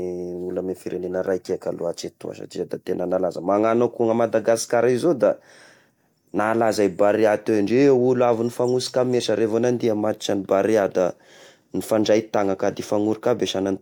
olo amy firenena ray ty ka loatry toa satria da tegna malaza, magnano akoa na Madagasikara io zao da nalaza i Barea teo ndreo olo avy, nifagnosy taminy sareo vao nandiha match any Barea da nifandray tany akady, nifanoroka aby isagna